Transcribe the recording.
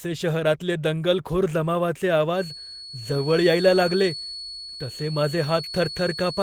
शहरातले दंगलखोर जमावाचे आवाज जवळ यायला लागले तसे माझे हात थरथर कापायला